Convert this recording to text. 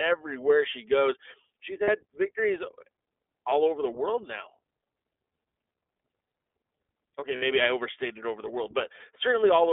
everywhere she goes. She's had victories all over the world now. Okay, maybe I overstated over the world, but certainly all